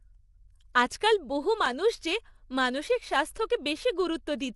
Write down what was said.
আজকাল বহু মানুষ যে মানসিক স্বাস্থ্যকে বেশি গুরুত্ব